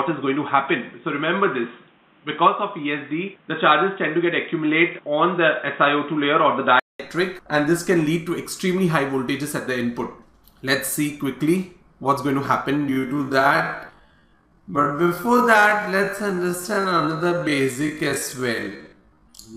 is going to happen. So remember this, because of ESD, the charges tend to get accumulate on the SiO2 layer or the dielectric and this can lead to extremely high voltages at the input. Let's see quickly what's going to happen due to that. But before that, let's understand another basic as well.